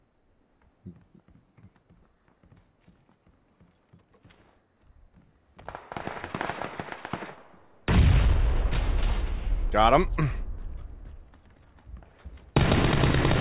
Got him.